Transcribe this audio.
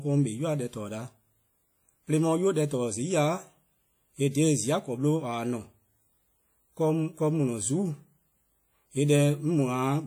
'nynuu-a deh :torne' 'da. 'De 'on 'ye-a 'nynuu; deh :torne'. :zai' :yee' dha :zia-korn-bluh :a :ne-a dha 'on mu-dih :zuku'-', :yee' deh 'on mu dha :daa